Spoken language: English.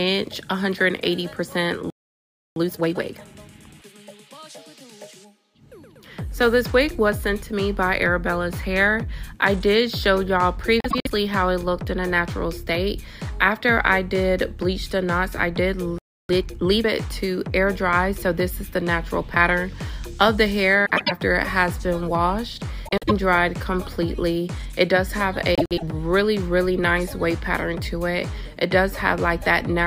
inch, 180% loose wave wig. So this wig was sent to me by Arabella's Hair. I did show y'all previously how it looked in a natural state. After I did bleach the knots, I did leave it to air dry. So this is the natural pattern of the hair after it has been washed and dried completely. It does have a really, really nice wave pattern to it. It does have like that